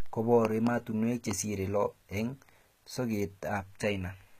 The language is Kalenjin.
Kobor emotunuek chesire lo eng soket ab China